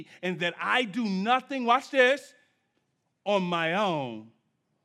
and that I do nothing, watch this, on my own,